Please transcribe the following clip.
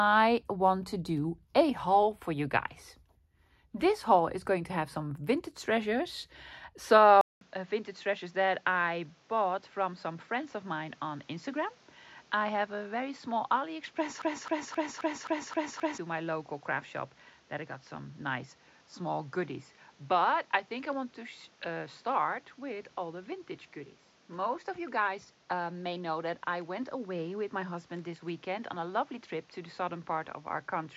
I want to do a haul for you guys. This haul is going to have some vintage treasures, some uh, vintage treasures that I bought from some friends of mine on Instagram. I have a very small AliExpress to my local craft shop that I got some nice small goodies. But I think I want to uh, start with all the vintage goodies. Most of you guys uh, may know that I went away with my husband this weekend on a lovely trip to the southern part of our country.